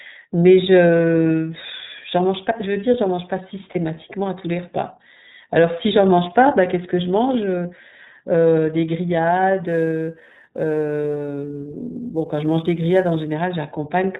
Mais je, j'en mange pas, je veux dire, j'en mange pas systématiquement à tous les repas. Alors, si j'en mange pas, bah, qu'est-ce que je mange? Euh, des grillades, euh, euh, bon, quand je mange des grillades, en général, j'accompagne